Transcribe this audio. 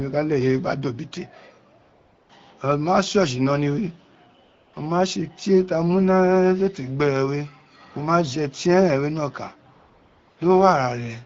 to ka leghe ive fe gba dọ bi te o ma tse oje iloli a ma se oje iloli we, o ma tse tse a mu esete gbe re we o ma tse oje tie ren we nọkan dọ wo ara re